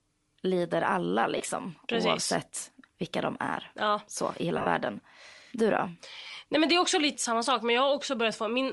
lider alla liksom. Precis. Oavsett vilka de är. Ja. Så i hela världen. Du då? Nej men det är också lite samma sak men jag har också börjat få, min